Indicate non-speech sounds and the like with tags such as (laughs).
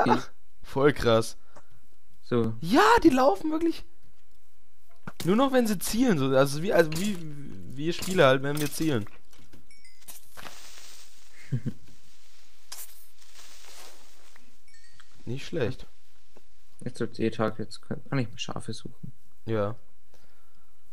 Ja, voll krass. So. Ja, die laufen wirklich. Nur noch, wenn sie zielen. So. Also, wie, also wie wir Spieler halt, wenn wir zielen. (laughs) Nicht schlecht. Jetzt wird eh Tag, jetzt kann, ich mir Schafe suchen. Ja.